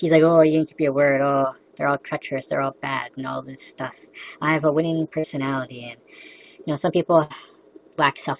he's like, oh, you didn't keep your word. Oh, they're all treacherous. They're all bad and all this stuff. I have a winning personality. And, you know, some people lack